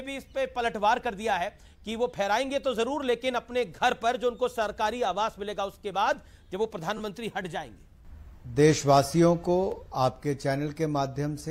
भी इस पे पलटवार कर दिया है कि वो फहराएंगे तो जरूर लेकिन अपने घर पर जो उनको सरकारी आवास मिलेगा उसके बाद जब वो प्रधानमंत्री हट जाएंगे देशवासियों को आपके चैनल के माध्यम से